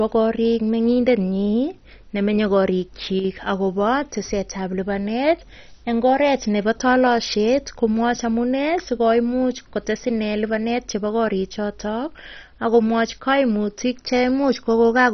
korik meng'indenyin nemenye korikyik agobo tesetab lipanet en ngoret nebo tolosiet komwochi amune sikoimuch kotes inee lipanet chebo korik choto agomwochi koimutik che imuch kokogabun